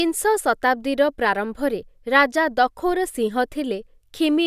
ବିଂଶ ଶତାବ୍ଦୀର ପ୍ରାରମ୍ଭରେ ରାଜା ଦଖୋର୍‌ ସିଂହ ଥିଲେ